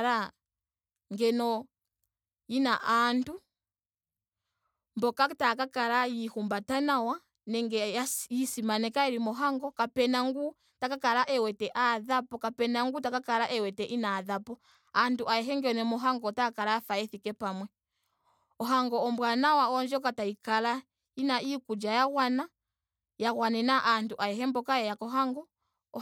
kala ngeno yina aantu mboka taaka kala yiihumbata nawa nenge ya si- yiisimaneka yeli mohango. kapena ngu ta kala e wete aadhapo. kapena ngoka taka kala e wete inaa adhapo. Aantu ngeno ayehe mohango otaya kala ya fa thike pamwe. Ohango ombwaanawa oondjoka tayi kala yina iikulya ya gwana. ya gwanena aantu ayehe mboka yeya kohango.